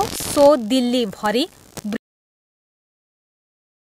So दिल्लीभरि हुन्छ।